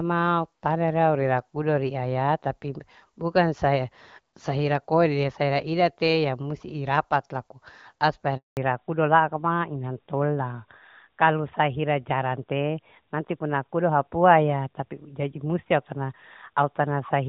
ma auktada ra au rerakudu riaaya tapi bukanm sa sahira kode sahira idate ya musti irapat laku asparani rakudo laa kama inantola kalu sahira jarate. nanti puna kudo hau puaya tapi jaji musi au tana. au tana